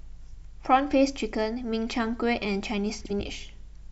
Prawn Paste Chicken Min Chiang Kueh and Chinese Spinach